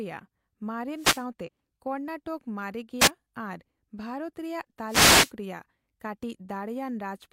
ᱨᱮᱭᱟᱜ ᱢᱟᱨᱮᱱ ᱥᱟᱣᱛᱮ ᱠᱚᱨᱱᱟᱴᱚᱠ ᱢᱟᱨᱮ ᱜᱮᱭᱟ ᱟᱨ ᱵᱷᱟᱨᱚᱛ ᱨᱮᱭᱟᱜ ᱛᱟᱞᱟᱡᱩᱜᱽ ᱨᱮᱭᱟᱜ ᱠᱟᱴᱤᱪ ᱫᱟᱲᱮᱭᱟᱱ ᱨᱟᱡᱽᱯᱟᱴ